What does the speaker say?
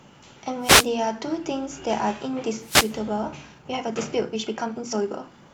and when there are two things they are indisputable you have a dispute which become insoluble